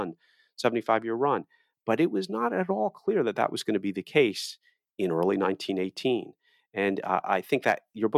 75 year run. But it was not at all clear that that was going to be the case in early 1918. And uh, I think that your book